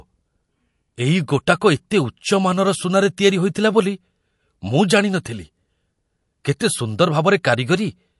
ଏଇ ଗୋଟାକ ଏତେ ଉଚ୍ଚ ମାନର ସୁନାରେ ତିଆରି ହୋଇଥିଲା ବୋଲି ମୁଁ ଜାଣି ନଥିଲି! କେତେ ସୁନ୍ଦର ଭାବରେ କାରିଗରୀ